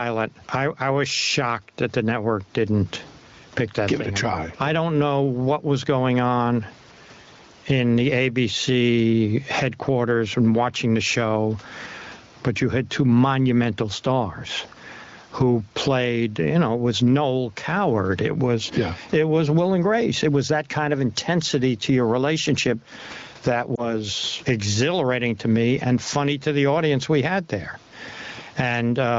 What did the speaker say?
pilot, I, I was shocked that the network didn't pick that. Give it a try. Up. I don't know what was going on in the ABC headquarters and watching the show, but you had two monumental stars who played, you know, it was Noël Coward. It was yeah. it was Will and Grace. It was that kind of intensity to your relationship that was exhilarating to me and funny to the audience we had there. And